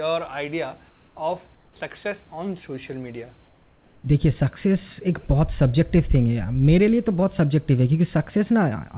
your idea of success on social media? देखिए success एक बहुत सब्जेक्टिव थिंग है मेरे लिए तो बहुत सब्जेक्टिव है क्योंकि सक्सेस ना